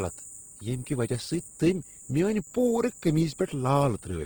حالت ییٚمہ کہ وجہ سۭتۍ تٔمۍ میانِۍ پوٗرٕ قمیضہ پیٹھ لال ترٲوو۔